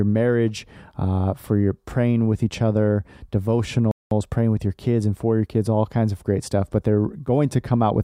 marriage, uh, for your praying with each other, devotionals, praying with your kids and for your kids, all kinds of great stuff. But they're going to come out with